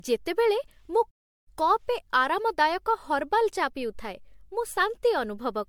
ଯେତେବେଳେ ମୁଁ କପେ ଆରାମଦାୟକ ହର୍ବାଲ୍ ଚା' ପିଉଥାଏ, ମୁଁ ଶାନ୍ତି ଅନୁଭବ